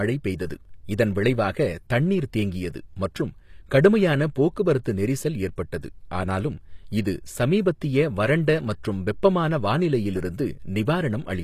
மழை பெய்தது, இதன் விளைவாக தண்ணீர் தேங்கியது மற்றும் கடுமையான போக்குவரத்து நெரிசல் ஏற்பட்டது, ஆனாலும் இது சமீபத்திய வறண்ட மற்றும் வெப்பமான வானிலையிலிருந்து நிவாரணம்